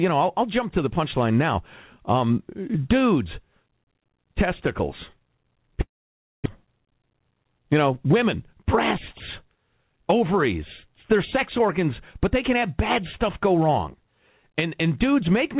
you know, I'll, I'll, jump to the punchline now. Um, dudes, testicles, You know, women, breasts, ovaries. They're sex organs, but they can have bad stuff go wrong. And and dudes, make